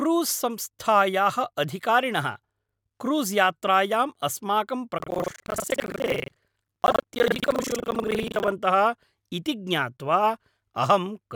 Cruise संस्थायाः अधिकारिणः क्रूस्यात्रायां अस्माकं प्रकोष्ठस्य कृते अत्यधिकं शुल्कं गृहीतवन्तः इति ज्ञात्वा अहं